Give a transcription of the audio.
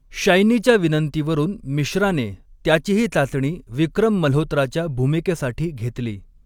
शायनीच्या विनंतीवरून, मिश्राने त्याचीही चाचणी विक्रम मल्होत्राच्या भूमिकेसाठी घेतली.